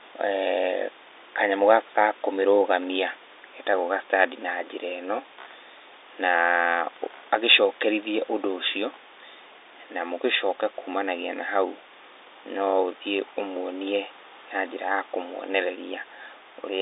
kanyamũ gaka ga kũmĩrũgamia getagwo ga stand i na njĩra ĩno, naa agĩcokerithie ũndũ ũcio na mũgĩcoke kumanagia na hau no ũthiĩ ũmuonie na njĩra ya kũmuonereria ũrĩa